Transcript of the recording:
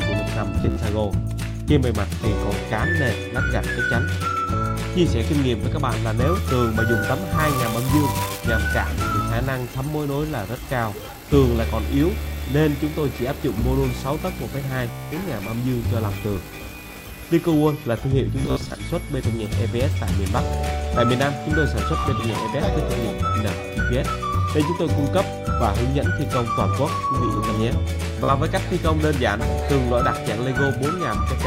cũng được nằm trên sago trên bề mặt thì còn cám nền lát gạch chắc chắn chia sẻ kinh nghiệm với các bạn là nếu tường mà dùng tấm 2.000 âm dương ngàm cạn thì khả năng thấm mối nối là rất cao tường là còn yếu nên chúng tôi chỉ áp dụng mô đun 6 tấc 1.2, 4.000 âm dương cho làm tường Licoworld là thương hiệu chúng tôi sản xuất bê tông nhựa EPS tại miền Bắc. Tại miền Nam, chúng tôi sản xuất bê tông nhựa EPS với thương hiệu NGPS để chúng tôi cung cấp và hướng dẫn thi công toàn quốc quý vị yên tâm nhé. Và với cách thi công đơn giản, tường loại đặt dạng Lego 4000 cho